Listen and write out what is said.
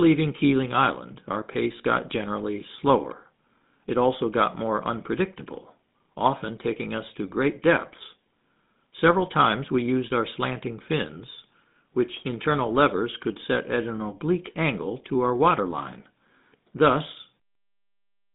leaving Keeling Island, our pace got generally slower it also got more unpredictable, often taking us to great depths. Several times we used our slanting fins, which internal levers could set at an oblique angle to our waterline. Thus, we went as deep